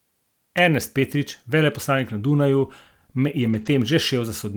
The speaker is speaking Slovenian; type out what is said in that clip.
Ernest Petrič, veleposlanik na Dunaju, je medtem že šel za